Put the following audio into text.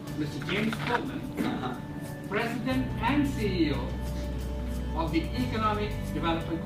Mr. James Coleman, uh-huh. President and CEO of the Economic Development